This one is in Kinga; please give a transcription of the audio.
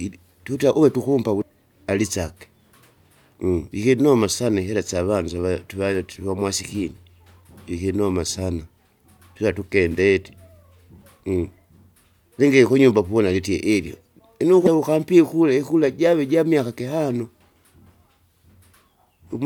idi twita uvo tukumba alisake. Ikinoma sana kila syavanu sivae twivae tihomwasikini ikinoma sana pia tukendeti. Lingi kunyumba punaliti ilyo ino ukuta wukampie ikule ikura jave jamiaka kihano!